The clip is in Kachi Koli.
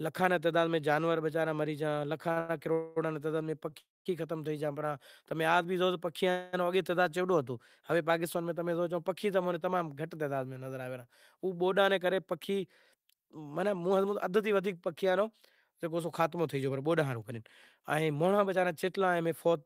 لکھاں نے تعداد میں جانور مری گیا، پکھی مری گیا تمیں زو اگے پکھیاں نو کڈو تعداد ہتو امیں تمیں زوشو پکھی تماں نے گھٹ تعداد میں نظر آئیں ریا۔ بوڈ